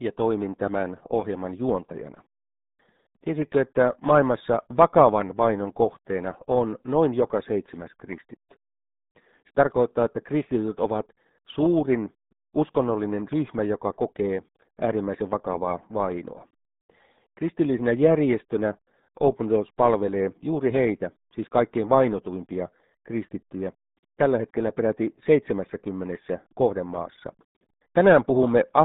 ja toimin tämän ohjelman juontajana. Tiesitkö, että maailmassa vakavan vainon kohteena on noin joka seitsemäs kristitty? Se tarkoittaa, että kristityt ovat suurin uskonnollinen ryhmä, joka kokee äärimmäisen vakavaa vainoa. Kristillisenä järjestönä Open Doors palvelee juuri heitä, siis kaikkein vainotuimpia kristittyjä, tällä hetkellä peräti 70 kohdemaassa. Tänään puhumme